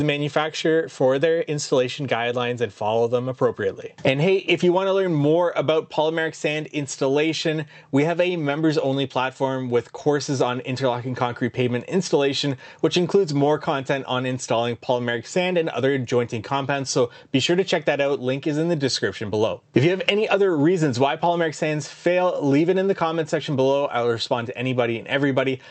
the manufacturer for their installation guidelines and follow them appropriately. And hey, if you want to learn more about polymeric sand installation, we have a members only platform with courses on interlocking concrete pavement installation, which includes more content on installing polymeric sand and other jointing compounds. So be sure to check that out. Link is in the description below. If you have any other reasons why polymeric sands fail, leave it in the comment section below. I'll respond to anybody and everybody.